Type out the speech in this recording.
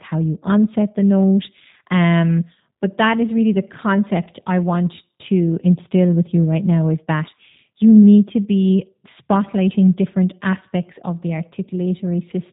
how you onset the note. Um, but that is really the concept I want to instill with you right now is that you need to be spotlighting different aspects of the articulatory system,